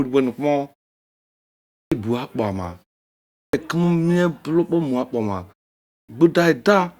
weriwenekumon ebua akpoaman keme mien bulokpoomua akpooman todaidai